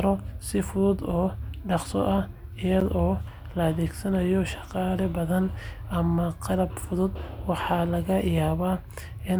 karo si fudud oo dhaqso ah iyadoo la adeegsanayo shaqaale badan ama qalab fudud, waxaa laga yaabaa in